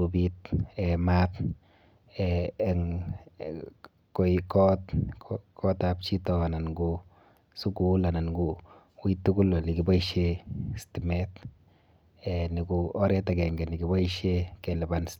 sikobit eeh maat, koik kootab chito anan ko sukul anan ko kiit tukul nekiboishen sitimet, nii ko oreet akeng'e nekiboishen keliban